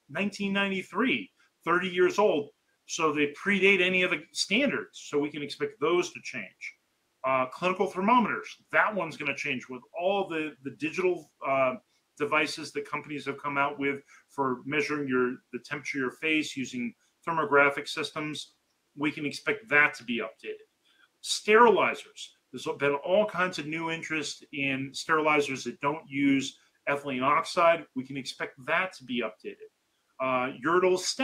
1993, 30 years old. So they predate any of the standards. So we can expect those to change. Uh, clinical thermometers, that one's going to change with all the, the digital uh, devices that companies have come out with for measuring your the temperature of your face using thermographic systems. We can expect that to be updated. Sterilizers, there's been all kinds of new interest in sterilizers that don't use ethylene oxide, we can expect that to be updated. Uh,